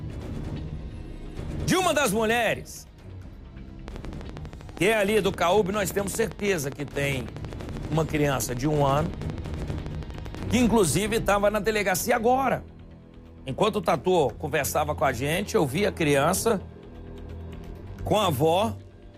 de uma das mulheres, que é ali do Caúbe, nós temos certeza que tem uma criança de um ano, que inclusive estava na delegacia agora. Enquanto o Tatu conversava com a gente, eu vi a criança com a avó